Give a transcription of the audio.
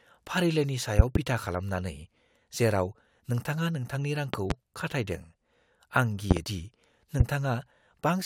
फारिलाइनि सायाव बिथा खालामनानै, जेराव नोंथाङा नोंथांनि रांखौ खाथायदों, आं गियो दि नोंथांङा बांसिन